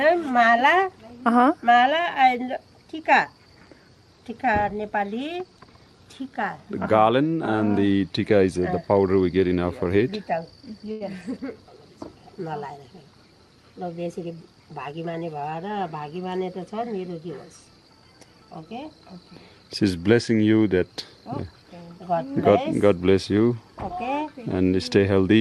name Mala. Uh-huh. Mala and Tika. Tika Nepali. Tika. The garland and the tika is uh, the uh, powder we get in our forehead. Yes. Okay. यसरी She is blessing you that okay. Uh, God, bless. God, God bless you okay. and stay healthy.